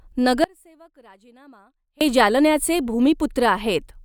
हे जालन्याचे भूमी पुत्र आहेत.